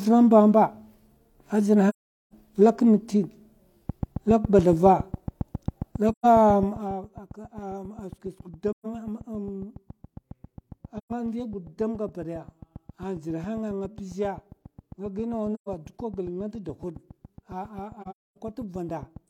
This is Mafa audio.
a mbamba a jina lak mètid, lak bathava, lak skwis gudam a nga ndiya gudam gabadaya a jina han nga pzè nga gi nawa duka gl na d'da hud, a mokotub vanda,